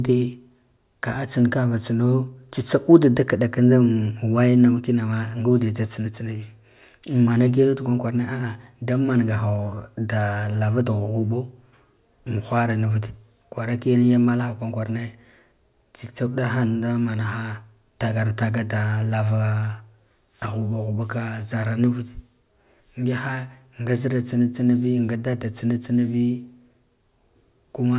kaude ka tsinkava tsino tsa ude da kiɗa kinda waye nuv kinama nga ude da tsina rsinabi am manaki yeno kwaren kwarane ah ah mangaha da lava ghub ghuba wahra nuvud kwara kigan malaha kwaran kwarane tsitsa ud aha nda manaha takar taka da lava ah ghuɓghuba ka zara nuvud ngiha nga zir tsintsinabi nga dada tsintsinabi kuma